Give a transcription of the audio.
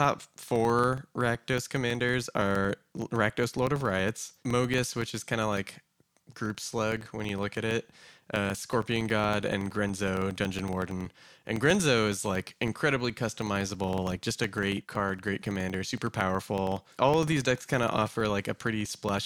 top four Rakdos commanders are Rakdos Lord of Riots, Mogis, which is kind of like group slug when you look at it, uh, Scorpion God and Grenzo Dungeon Warden. And Grenzo is like incredibly customizable, like just a great card, great commander, super powerful. All of these decks kind of offer like a pretty splashy